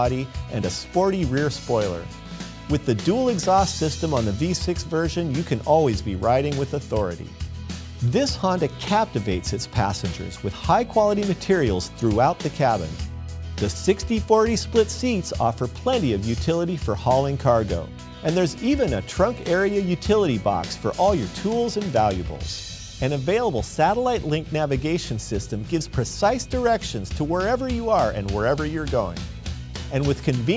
body, and a sporty rear spoiler. With the dual exhaust system on the V6 version, you can always be riding with authority. This Honda captivates its passengers with high-quality materials throughout the cabin. The 60-40 split seats offer plenty of utility for hauling cargo. And there's even a trunk area utility box for all your tools and valuables. An available satellite link navigation system gives precise directions to wherever you are and wherever you're going. And with convenient